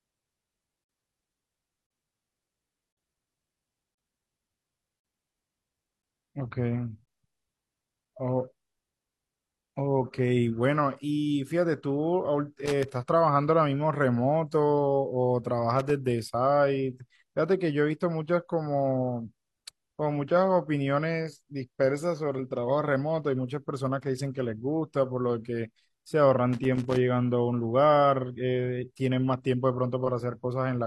ok. O- ok, bueno, y fíjate, ¿tú ahor- eh, estás trabajando ahora mismo remoto o trabajas desde site? Fíjate que yo he visto muchas como con muchas opiniones dispersas sobre el trabajo remoto y muchas personas que dicen que les gusta, por lo que se ahorran tiempo llegando a un lugar, eh, tienen más tiempo de pronto para hacer cosas en la